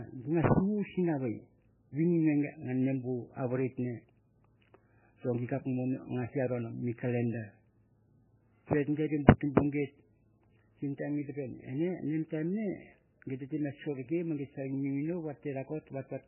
sungu bu sinavei winnim ne bu avaret ne. Ge sime time git te sim ne ene mi time ne git te kuor git sa menonino vatavatat